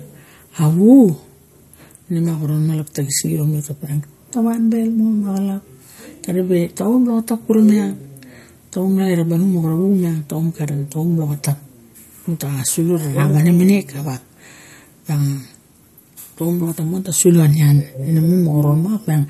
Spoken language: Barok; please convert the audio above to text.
a wu ine ma xoron ma lok taxisixit awet tawanbel mon ma xalap taribe ta om loxotap kurumiang tawinung miang ta om loxotam lamun taxa sulo wane mine opaing ta om loxotap mon ta swo nian ne mon mana xoron ma opiang